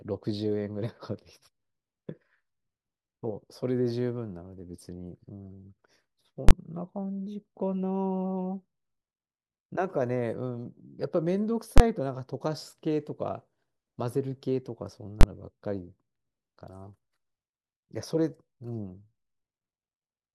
60円ぐらいかかってきたそう、それで十分なので別に。うん。そんな感じかな。なんかね、うん、やっぱめんどくさいと、なんか溶かす系とか、混ぜる系とか、そんなのばっかりかな。いや、それ、うん、